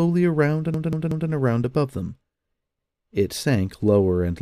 around and around above them. It sank lower and